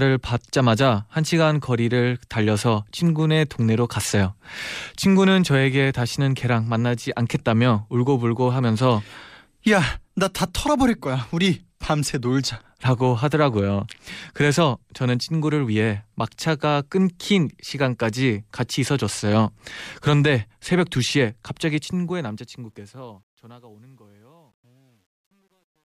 받자마자 한 시간 거리를 달려서 친구네 동네로 갔어요. 친구는 저에게 다시는 걔랑 만나지 않겠다며 울고불고 하면서 야 나 다 털어버릴 거야 우리 밤새 놀자라고 하더라고요. 그래서 저는 친구를 위해 막차가 끊긴 시간까지 같이 있어줬어요. 그런데 새벽 2시에 갑자기 친구의 남자친구께서 전화가 오는 거예요. 오. 친구가 제